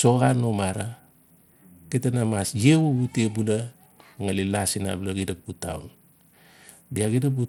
soxa no mara. Gita na mas ie xuxute bula ngali na siin abala